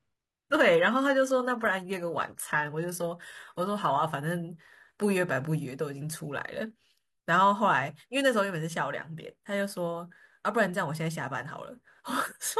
对。然后他就说，那不然约个晚餐。我就说，我说好啊，反正不约白不约，都已经出来了。然后后来，因为那时候原本是下午两点，他就说，啊，不然这样，我现在下班好了。